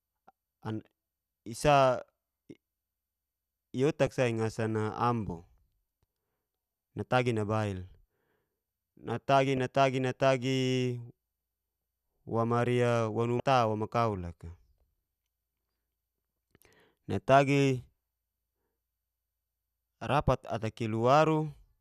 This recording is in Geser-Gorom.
iotak sa ni ngasan ambo natagi nabil natagi natagi natagi wamari wanu mata womakau laka, natagi rapat ata kilwaru